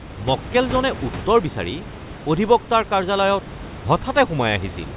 মক্কেলজনে উত্তৰ বিচাৰি অধিবক্তাৰ কাৰ্য্যালয়ত হঠাতে সোমাই আহিছিল!